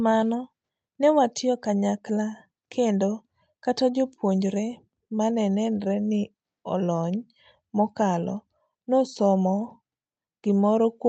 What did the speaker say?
kamano, newatiyo kanyaklakendo kata jopuonjre mane nenre ni olony mokalo, nosomo gimoro